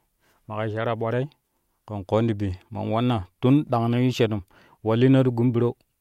maƙee sharaa ɓwarei kɛn koon ti bi man wanna tun dang nee yu shenum wa linoti gun biro